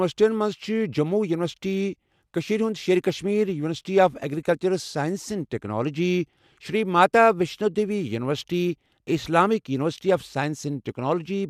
یوٗنیورسِٹٮ۪ن منٛز چھِ جموں یوٗنیورسٹی، كشیرِ ہُند شیرِ Kashmir university of agricultural sciences and technology, Shri Mata Vaishno Devi university, Islamic university of science and technology